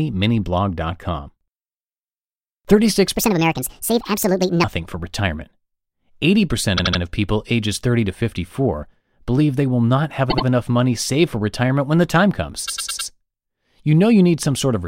MoneyMiniBlog.com. 36% of Americans save absolutely nothing for retirement. 80% of people ages 30 to 54 believe they will not have enough money saved for retirement when the time comes. You know you need some sort of